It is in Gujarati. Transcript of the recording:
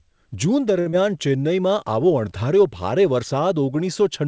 જૂન દરમિયાન ચેન્નઈમાં આવો અણધાર્યો ભારે વરસાદ ઓગણીસસો